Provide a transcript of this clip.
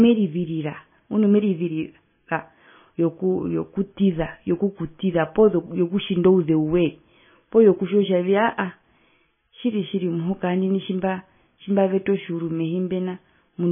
merizirira unomerizirira yokutiza yokukutiza poo yokutjinda ouzeuwee poo yokutjiwa kutjavii aahaaa tjiri tjiri muhukaa mbwina tjimbaa tjimbavete otjiuru mehi mbena omundu